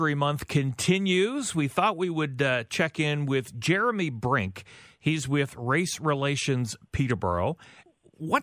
Month continues, we thought we would uh, check in with Jeremy Brink. He's with Race Relations Peterborough. What